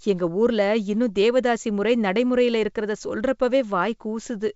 எங்க ஊர்ல இன்னும் தேவதாசி முறை நடைமுறையில இருக்குறத சொல்றப்பவே வாய் கூசுது.